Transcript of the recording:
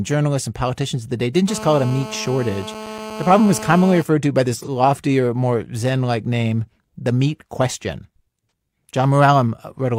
journalists and politicians of the day didn't just call it a meat shortage. The problem was commonly referred to by this loftier, more Zen like name, the meat question. Jon Mooallem wrote a